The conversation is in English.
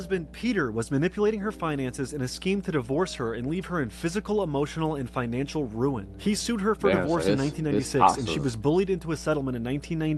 husband Peter was manipulating her finances in a scheme to divorce her and leave her in physical, emotional, and financial ruin. He sued her for yeah, divorce so in 1996, and she was bullied into a settlement in 1998